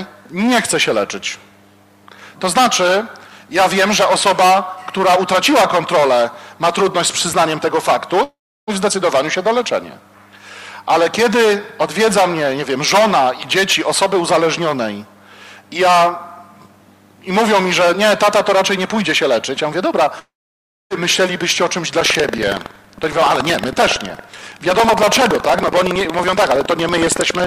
nie chce się leczyć. To znaczy, ja wiem, że osoba która utraciła kontrolę, ma trudność z przyznaniem tego faktu w zdecydowaniu się na leczenie. Ale kiedy odwiedza mnie, nie wiem, żona i dzieci osoby uzależnionej i ja i mówią mi, że nie, tata to raczej nie pójdzie się leczyć. Ja mówię, dobra, myślelibyście o czymś dla siebie? To mówią, ale nie, my też nie. Wiadomo dlaczego, tak? No bo oni nie, mówią tak, ale to nie my jesteśmy